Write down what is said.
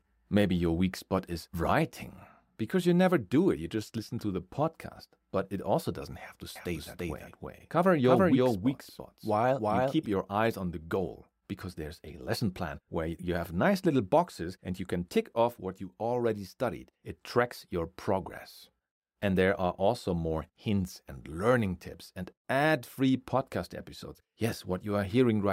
Maybe your weak spot is writing because you never do it, you just listen to the podcast. But it also doesn't have to stay that way. Cover your weak spots while you keep your eyes on the goal because there's a lesson plan where you have nice little boxes and you can tick off what you already studied. It tracks your progress. And there are also more hints and learning tips and ad free podcast episodes. Yes, what you are hearing right